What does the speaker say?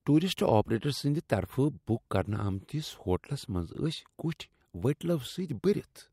Tourist operator سٕنٛد طرفہٕ book کرنہٕ آمتس ہوٹلس منٛز ٲسۍ کٹھۍ ؤٹلو سۭتۍ بٔرتھ۔